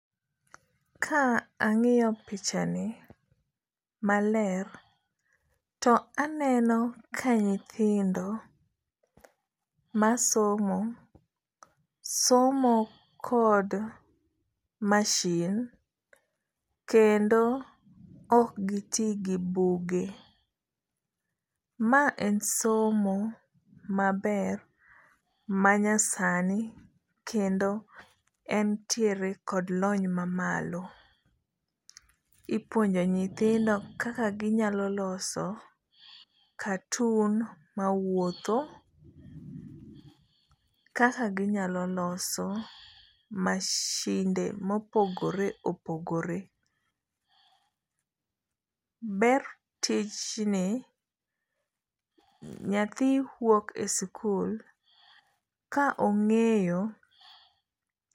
Ka ang'iyo pichani maler, to aneno ka nyithindo masomo, somo kod machine kendo ok giti gi buge. Ma en somo maber manyasani kendo entiere kod lony mamalo. Ipuonjo nyithindo kaka ginyalo loso cartoon mawuotho, kaka ginyalo loso mashinde mopogoreopogore. Ber tijni, nyathi wuok e sikul ka ong'eyo